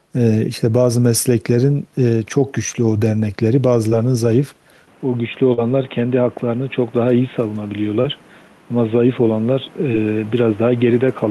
E, işte bazı mesleklerin e, çok güçlü o dernekleri, bazılarının zayıf. O güçlü olanlar kendi haklarını çok daha iyi savunabiliyorlar. Ama zayıf olanlar e, biraz daha geride kalıyor yani